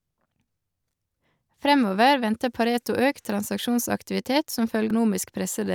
Fremover venter Pareto økt transaksjonsaktivitet som følge økonomisk pressede